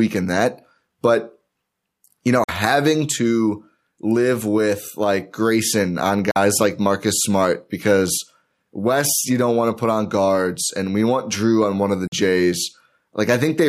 tweaking that. But, you know, having to live with like Grayson on guys like Marcus Smart because West, you don't want to put on guards and we want Jrue on one of the Jays. Like, I think they